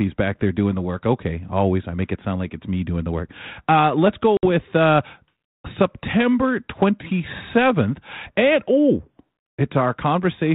back there doing the work. Okay, always I make it sound like it's me doing the work. Uh, let's go with uh, September 27th. And oh, it's our conversation